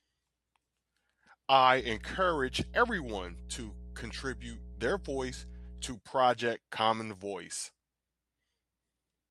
I encourage everyone to contribute their voice to Project Common Voice.